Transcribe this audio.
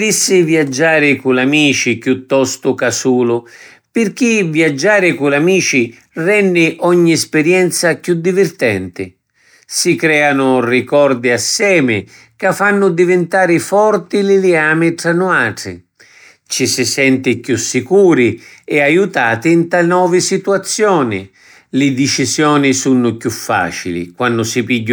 Prifirissi viaggiari cu l’amici chiuttostu ca sulu pirchì viaggiari cu l’amici renni ogni spirienza chiù divirtenti. Si creanu ricordi assemi ca fannu divintari forti li lijami tra nuatri. Ci si senti chiù sicuri e aiutati nta novi situazioni. Li dicisioni sunnu chiù facili quannu si pigghianu